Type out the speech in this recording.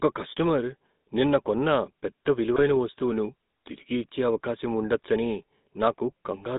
ఒక కస్టమర్ నిన్న కొన్న పెద్ద విలువైన వస్తువును తిరిగి ఇచ్చే అవకాశం ఉండచ్చని నాకు కంగారుగా